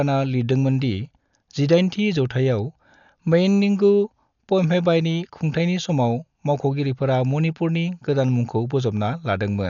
लिरदोंमोन दि जिदाइनथि जौथायाव मेइडिंगु पम्हेइबानि खुंथायनि समाव मावख'गिरिफोरा मणिपुरनि गोदान मुंखौ बोजबना लादोंमोन।